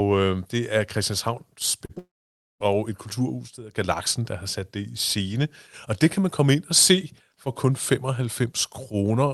øh, det er Christianshavns beboerhus og et kulturhus, der hedder Galaxen, der har sat det i scene. Og det kan man komme ind og se for kun 95 kroner,